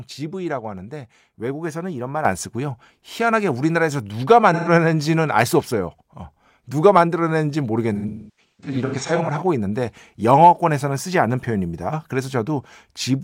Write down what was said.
GV라고 하는데 외국에서는 이런 말 안 쓰고요. 희한하게 우리나라에서 누가 만들어낸지는 알 수 없어요. 어. 누가 만들어낸지 모르겠는데 여튼 이렇게 사용을 하고 있는데 영어권에서는 쓰지 않는 표현입니다. 그래서 저도